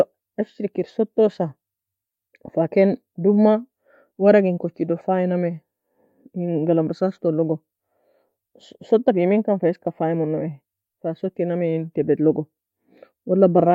ashrikir sotosa Fa Ken doma ورق in kochi dou fay namie Sota fei mainkani fa eska fay monnamie.